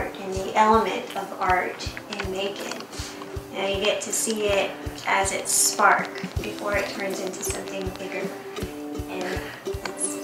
and the element of art in Macon. You, you get to see it as its spark before it turns into something bigger, and that's